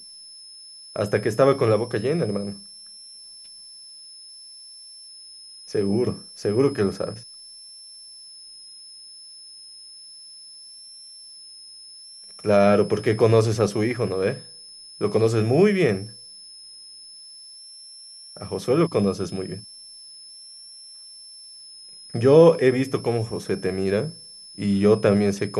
hasta que estaba con la boca llena, hermano. Seguro, seguro que lo sabes. Claro, porque conoces a su hijo, ¿no ve? Lo conoces muy bien. A Josué lo conoces muy bien. Yo he visto cómo José te mira y yo también sé